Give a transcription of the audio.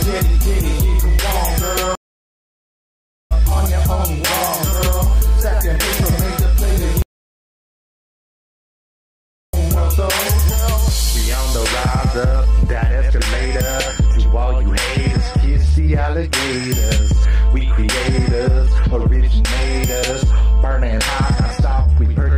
it, did it, did it. creators, originators, burning hot non-stop, we